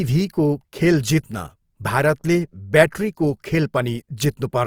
इभीको खेल जित्न भारतले ब्याट्रीको खेल पनि जित्नुपर्छ।